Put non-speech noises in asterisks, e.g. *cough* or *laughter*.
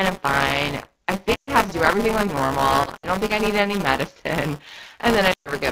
I'm fine. I think have to do everything like normal. I don't think I need any *laughs* medicine. And then I get